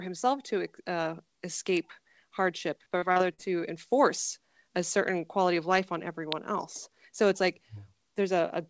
himself to uh, escape hardship but rather to enforce a certain quality of life on everyone else so it's like there's a, a